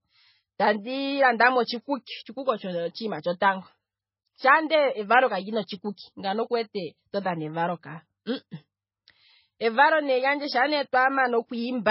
tandi landamo otshikuki, otshikuki otsho otshiima tshotango shaa nde evalo kalina otshikuki ngano kuwete todhana evalo ka, evalo lyandje ne sha twamana okwiimba,